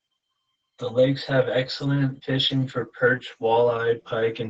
The lakes have excellent fishing for perch, walleye, pike and